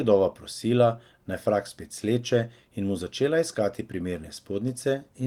je vdova prosila, naj frak spet sleče, in mu začela iskati primerne spodnjice